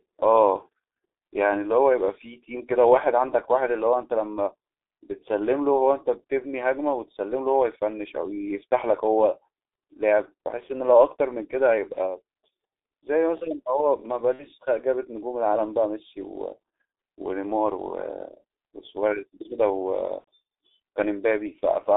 اه يعني اللي هو يبقى فيه تيم كده واحد عندك واحد اللي هو انت لما بتسلم له هو انت بتبني هجمة وتسلم له هو يفنش او يفتح لك هو لعب بحس ان لو اكتر من كده هيبقى زي مثلا هو ما باريس خ- جابت نجوم العالم بقى ميسي و... ونيمار و... وسواريز اسمه إيه ده وكان امبابي ف...